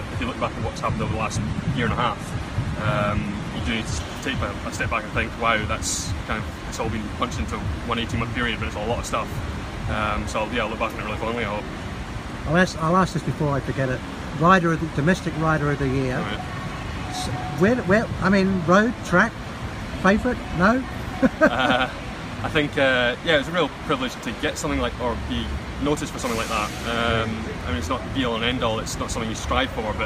if you look back at what's happened over the last year and a half, um, you do need to take a, step back and think, wow, that's kind of it's all been punched into one 18 month period, but it's a lot of stuff. Um, so yeah, I look back on it really fondly. I will ask, I'll ask this before I forget it. Rider, of the, domestic rider of the year. Right. So, where, where, I mean, road, track, favourite? No? uh, I think, uh, yeah, it's a real privilege to get something like, or be noticed for something like that. Um, I mean, it's not be-all and end-all, it's not something you strive for, but